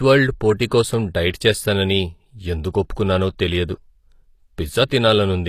World పోటీ కోసం diet చేస్తానని ఎందుకు ఒప్పుకున్నానో తెలియదు. పిజ్జా తినాలనుంది.